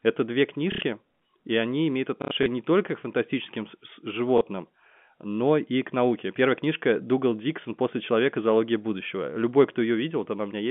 Это две книжки, и они имеют отношение не только к фантастическим животным, но и к науке. Первая книжка Дугал Диксон «После человека. Залоги будущего». Любой, кто ее видел, вот она у меня есть,